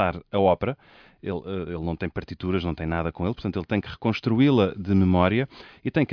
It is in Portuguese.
a ópera. Ele, eh, ele não tem partituras, não tem nada com ele, portanto, ele tem que reconstruí-la de memória e tem que